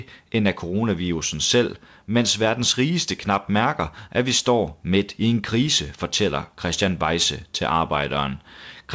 end af coronavirusen selv, mens verdens rigeste knap mærker, at vi står midt i en krise, fortæller Christian Weisse til arbejderen.